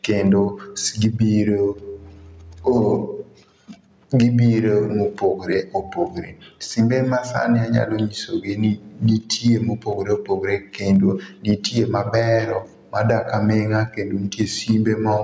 kendo gibiro oo ,gibiro ma opogore opogre. Simbe masani anyalo nyisogi ni nitie mopogre opogre , nitie mabeyo madak aminga kendo nitie